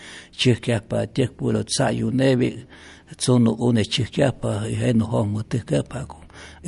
tzyäjkyajpa tyäk puro tza'yunepi'k, tzunu'une tzyäjkyajpa y jenä jojmä täjkäyajpa ja'ku